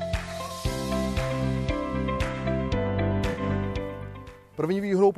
První výhodou